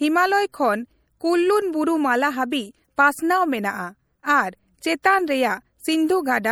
ᱦᱤᱢᱟᱞᱚᱭ ᱠᱷᱚᱱ ᱠᱩᱱᱞᱩᱱ ᱵᱩᱨᱩ ᱢᱟᱞᱟ ᱦᱟᱹᱵᱤᱡ ᱯᱟᱥᱱᱟᱣ ᱢᱮᱱᱟᱜᱼᱟ ᱟᱨ ᱪᱮᱛᱟᱱ ᱨᱮᱭᱟᱜ ᱥᱤᱱᱫᱷᱩ ᱜᱟᱰᱟ